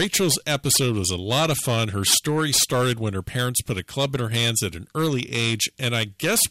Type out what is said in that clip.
Rachel's episode was a lot of fun. Her story started when her parents put a club in her hands at an early age. And I guess